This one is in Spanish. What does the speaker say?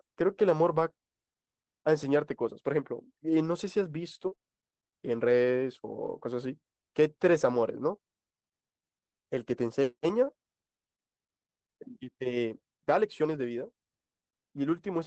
Creo que el amor va a enseñarte cosas. Por ejemplo, eh, no sé si has visto en redes o cosas así, que hay tres amores, ¿no? El que te enseña, el que te da lecciones de vida y el último es